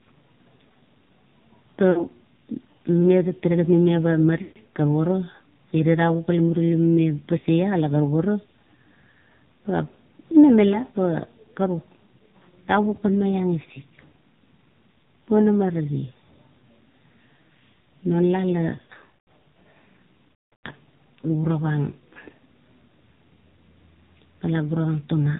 tale gat mak. karukara pa ire tavuk ila muri lamime paseaia, la karukara: pa mime mela, pa karuk, tavuk kan maing isik ponamara tie. Non la le pala ioravang pala guravang to ma